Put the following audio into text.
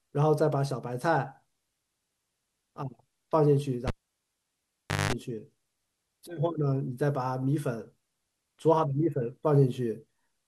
然后再把小白菜。啊，放进去，然进去，最后呢，你再把米粉煮好的米粉放进去，